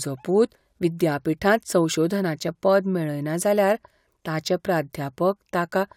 पूत विद्यापीठांत संशोधनाचें पद मेळयना जाल्यार ताचे प्राध्यापक ताका